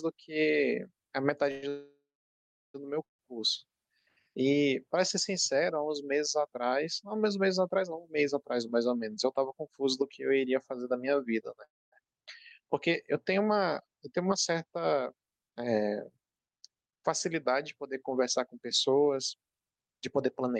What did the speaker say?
do que a metade do meu curso. E, para ser sincero, há uns meses atrás, não, uns meses atrás, não, um mês atrás, mais ou menos, eu estava confuso do que eu iria fazer da minha vida, né? Porque eu tenho uma, eu tenho uma certa é, facilidade de poder conversar com pessoas, de poder